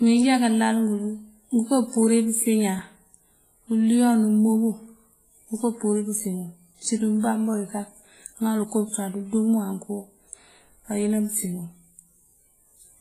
Mёёwinja kalal ngёl ngoka apύrir kakiŋ iñaan. Uliyon ulύgύ ngoka apύrir kafiŋ iñaan ŋal ukopёţaţ undύmύwánk ayёlan pёfiŋ.